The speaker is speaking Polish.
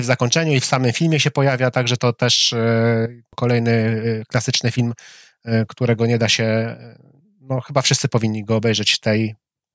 w zakończeniu, i w samym filmie się pojawia, także to też e, kolejny klasyczny film, którego nie da się, no chyba wszyscy powinni go obejrzeć tej